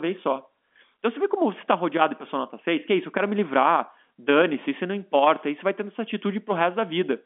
vez só. Então você vê como você está rodeado de pessoa nota 6, que é isso, eu quero me livrar, dane-se, isso não importa, e você vai tendo essa atitude pro resto da vida.